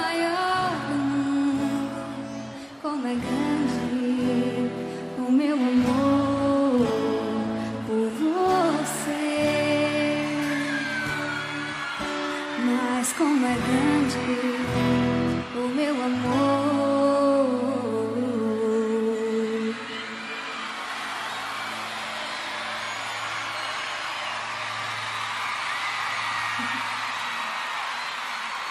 mas como é grande o meu amor.